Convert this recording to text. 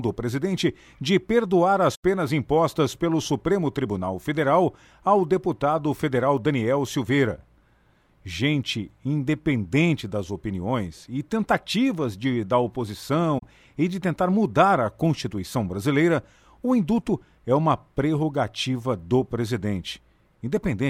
do presidente de perdoar as penas impostas pelo Supremo Tribunal Federal ao deputado federal Daniel Silveira. Gente independente das opiniões e tentativas de, da oposição e de tentar mudar a Constituição brasileira, o induto é uma prerrogativa do presidente, independente